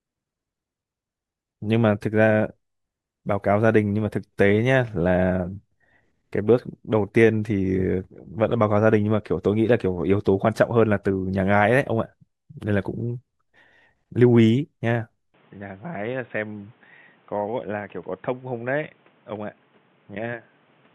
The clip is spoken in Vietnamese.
nhưng mà thực ra báo cáo gia đình nhưng mà thực tế nhá là cái bước đầu tiên thì vẫn là báo cáo gia đình nhưng mà kiểu tôi nghĩ là kiểu yếu tố quan trọng hơn là từ nhà gái đấy ông ạ nên là cũng lưu ý nha nhà gái là xem có gọi là kiểu có thông không đấy ông ạ nha